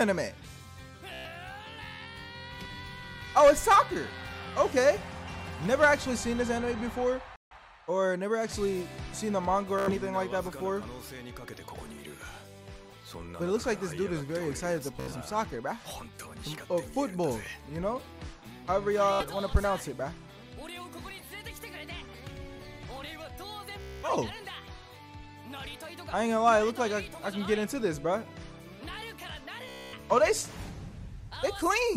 anime. Oh, it's soccer okay. Never actually seen this anime before, or never actually seen the manga or anything like that before. But it looks like this dude is very excited to play some soccer, bruh. Or football, you know? However y'all want to pronounce it, bruh. Oh! I ain't gonna lie, it looks like I, I, can get into this, bruh. Oh, they... They clean!